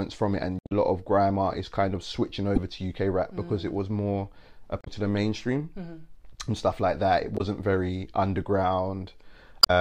from it. And lot of grime artists kind of switching over to UK rap mm. because it was more to the mainstream mm-hmm. and stuff like that. It wasn't very underground.